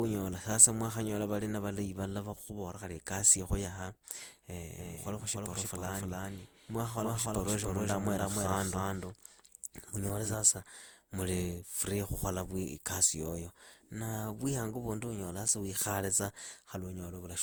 Unyola sasa mwakhanyola valina valahi vala va khuvola khali ikasi ilikhu yaha. mukholekhu shiparua fulani, mwakhakholakhu shiparuesho mundu avaerekhu khandu, munyole sasa uli free khukhola ikasi yoyo. Na vuyangu vundi unyola sasa wiikhale vutswa. khali unyola uvula